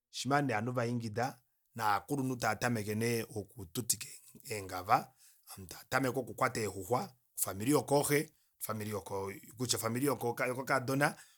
shima nee ovanhu vaingida novakulunhu tava tameke nee okututika eengava ovanhu tava tameke okukwata eexuxwa ofamili yokooxe ofamili kutya ofamili yoko kaayodona